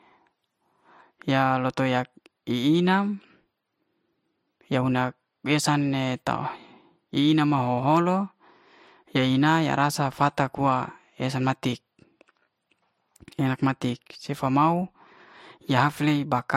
ya lo'to yak i'inam ya hua nak besan ne to ina mo ho hol'lo ya inai rasa fatak kua ya'san matik enak matik sefa mau ya haf'lei